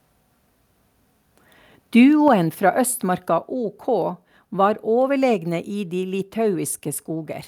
Duoen fra Østmarka OK var overlegne i de litauiske skoger.